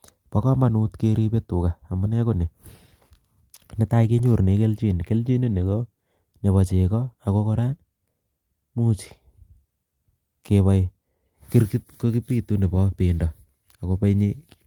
pakamanut keribe tuga amunee koni, netai kenyorunee kelchin, kelchin ini kopachekoo ako kora imuch kepae kirkit kopitu nepa penda, ako penyi